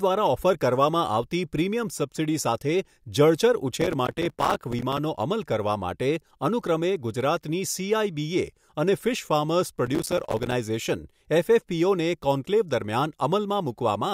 દ્વારા ઓફર કરવામાં આવતી પ્રીમિયમ સબસિડી સાથે જળચરઉછેર માટે પાક વીમાનો અમલ કરવા માટે અનુક્રમે ગુજરાતની સીઆઈબીએ અને ફિશ ફાર્મર્સ પ્રોડ્યુસર ઓર્ગેનાઇઝેશન એફએફપીઓને કોન્ક્લેવ દરમિયાન અમલમાં મૂકવામાં